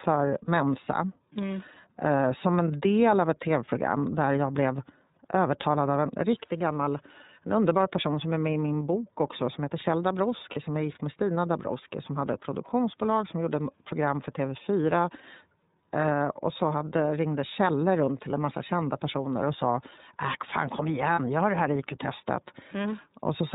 för Mensa mm. eh, som en del av ett tv-program där jag blev övertalad av en riktigt gammal en underbar person som är med i min bok också som heter Kjell Dabrowski som är gift med Stina Dabrowski som hade ett produktionsbolag som gjorde ett program för TV4 Uh, eh, och så hade, ringde Kjelle runt till en massa kända personer och sa Äck, äh, fan kom igen, gör det här IQ-testet. Mm. Och så sa